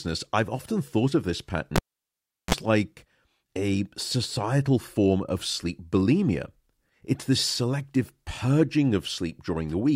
I've often thought of this pattern like a societal form of sleep bulimia. It's this selective purging of sleep during the week